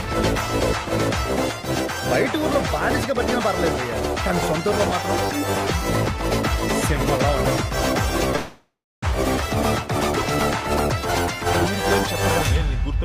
బయట ఊర్లో బానిసగా పట్టిన పర్లేదు కానీ సొంత ఊర్లో మాత్రం సింపుల్గా చెప్పడం గుర్తొచ్చే